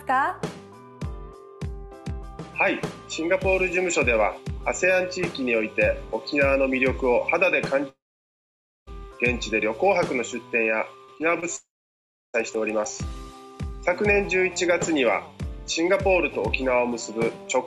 かはいシンガポール事務所では ASEAN 地域において沖縄の魅力を肌で感現地で旅行博の出店や沖縄物催しております昨年11月にはシンガポールと沖縄を結ぶ直